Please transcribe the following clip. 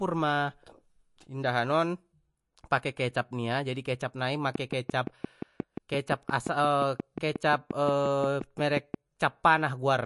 ma indahan on pake kecap nia jadi kecap nai make kecap, kecap kecap merek cap panah